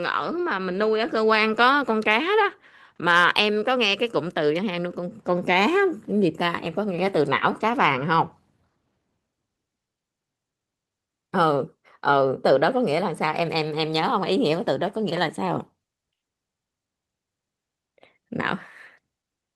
ở mà mình nuôi ở cơ quan có con cá đó. Mà em có nghe cái cụm từ chẳng hạn nuôi con con cá cái gì ta? Em có nghe cái từ não cá vàng không? Ừ. Ừ, từ đó có nghĩa là sao? Em em em nhớ không? Ý nghĩa của từ đó có nghĩa là sao?